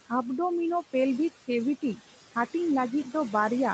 abdominopelvic cavity ᱦᱟᱺᱴᱤᱧ ᱞᱟᱹᱜᱤᱫ ᱫᱚ ᱵᱟᱨᱭᱟ